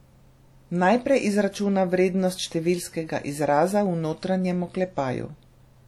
Najprej izračuna vrednost številskega izraza v notranjem oklepaju.